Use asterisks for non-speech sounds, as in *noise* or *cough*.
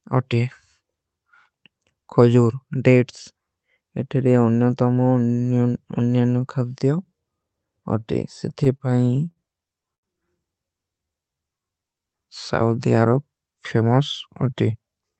ଅଟେ। ଖଜୂର ଡେଟ୍ସ ଇତରେ ଅନ୍ଯା ତମୋ *hesitation* ଅନ୍ଯାନୋ। ଖାଲ ଦିଯୋ ଅଟେ ସିଥୀ ଭାଈ ସାଊଧେ ଅରଭ ଫ୍ଯମୋସ ଅଟେ।